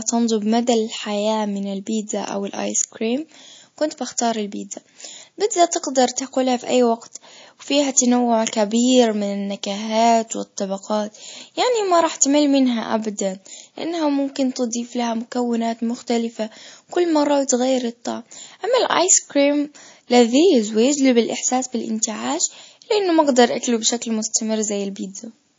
تنظب مدى الحياة من البيتزا او الايس كريم كنت بختار البيتزا البيتزا تقدر تاكلها في اي وقت وفيها تنوع كبير من النكهات والطبقات يعني ما راح تمل منها ابدًا لانها ممكن تضيف لها نكهات مختلفة كل مرة يتغير الطعم اما الايس كريم لذيذ ويجلب الاحساس بالانتعاش لاكنه مقدر اكله بشكل مستمر زي البيتزا